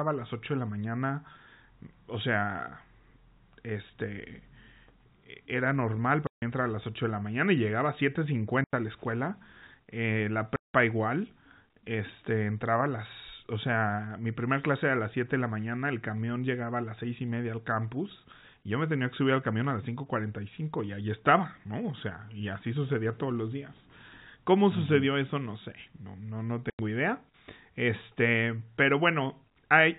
a las 8 de la mañana. O sea, este. Era normal para mí entrar a las 8 de la mañana y llegaba a 7.50 a la escuela. Eh, la prepa igual. Este, entraba a las. O sea, mi primera clase era a las 7 de la mañana. El camión llegaba a las seis y media al campus yo me tenía que subir al camión a las 5.45 y ahí estaba, ¿no? O sea, y así sucedía todos los días. ¿Cómo sucedió eso? No sé, no, no, no tengo idea. Este, pero bueno,